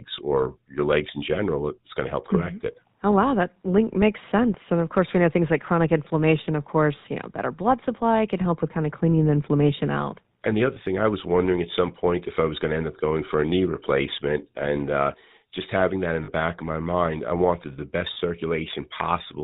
or your legs in general, it's going to help correct mm-hmm. it. Oh, wow, that link makes sense. And of course, we know things like chronic inflammation, of course, you know, better blood supply can help with kind of cleaning inflammation out. And the other thing, I was wondering at some point if I was going to end up going for a knee replacement. And uh, just having that in the back of my mind, I wanted the best circulation possible